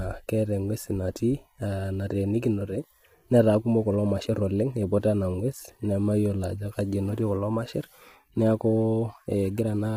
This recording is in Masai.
keeta engues natii ah natenikinote netaa kumok kulo masher oleng eiputa ena ngues nemayiolo ajo kaji enotie kulo masher neaku eh egira naa